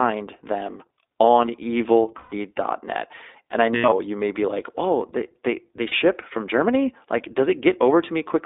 find them on evilgreed.net. And I know you may be like, oh, they, they, they ship from Germany? Like, does it get over to me quickly?